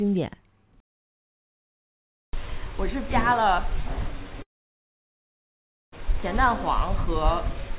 经典。我是加了咸蛋黄和